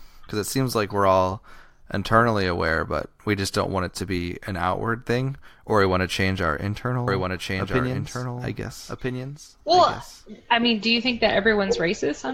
Because it seems like we're all internally aware, but we just don't want it to be an outward thing, or we want to change our internal opinions, I guess. Well, I mean, do you think that everyone's racist on